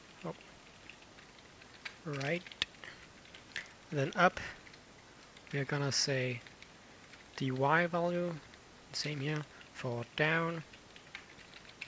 right then up we're gonna say the y value same here for down